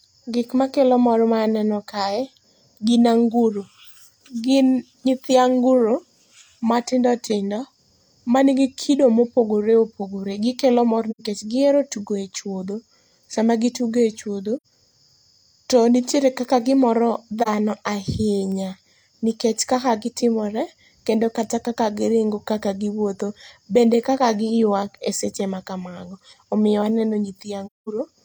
Gik makelo mor ma aneno kae gin anguro. Gin nyithi anguro matindo tindo man gi kido mopogore opogore. Gikelo mor nikech gihero tugo e chuodho. Sama gitugo echuodho, to nitiere kaka gimoro dhano ahinya, nikech kaka gitimore kendo kata kaka giringo kaka giwuotho, bende kaka giywak eseche ma kamago. Omiyo aneno nyithi anguro,